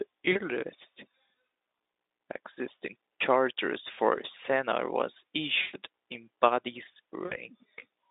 earliest existing charters for Sennar was issued in Badi's reign.